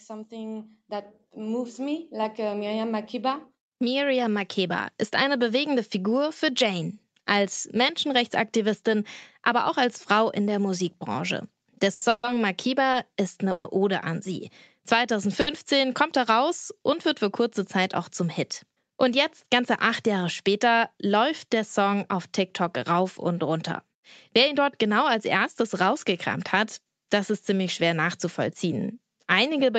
something that moves me like uh, miriam makeba miriam makeba ist eine bewegende figur für jane als menschenrechtsaktivistin aber auch als frau in der musikbranche der song makeba ist eine ode an sie 2015 kommt er raus und wird für kurze zeit auch zum hit und jetzt, ganze acht Jahre später, läuft der Song auf TikTok rauf und runter. Wer ihn dort genau als erstes rausgekramt hat, das ist ziemlich schwer nachzuvollziehen. Einige